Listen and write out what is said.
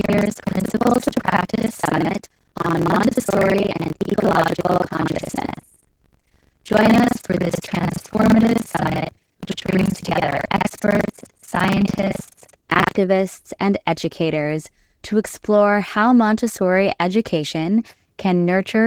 year's Principles to Practice Summit on Montessori and Ecological Consciousness. Join us for this transformative summit, which brings together experts, scientists, activists, and educators to explore how Montessori education can nurture